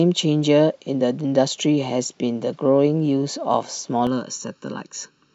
changer in the industry has been the growing use of smaller satellites